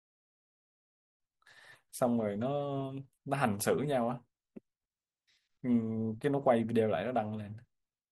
được người của nhau á xong rồi nó nó hành xử nhau á Ừm, cái nó quay video lại nó đăng lên